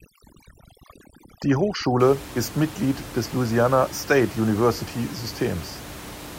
Die Hochschule ist Mitglied des Louisiana-State-University-Systems.